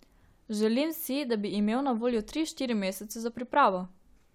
Želim si, da bi imel na voljo tri, štiri mesece za pripravo.